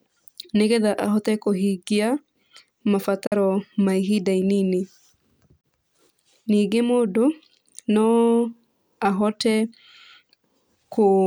nĩgetha ahote kũhingia mabataro ma ihinda inini. Ningĩ mũndũ no ahote